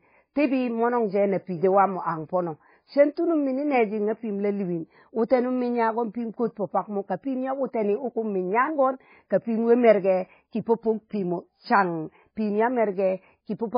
tibi monon se na piju waa mo ank pono sen tulum mini neji nga piim la'liin wutenum min yaago pim kot po pakmu, ka piim yaa wuteni ukum min yaangon ka piim yaa merge ki po pok piimo saan, piim yaa merge ki po